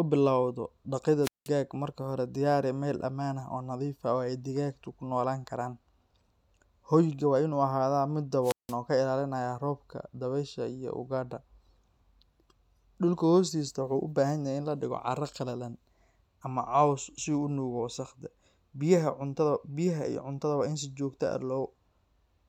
u bilowdo dhaqidda digaag, marka hore diyaari meel ammaan ah oo nadiif ah oo ay digaaggu ku noolaan karaan. Hoyga waa inuu ahaadaa mid oo ka ilaalinaya roobka, dabaysha iyo ugaadha. Dhulka hoostiisa wuxuu u baahan yahay in la dhigo carro qalalan ama caws si uu u nuugo wasakhda. Biyaha iyo cuntada waa in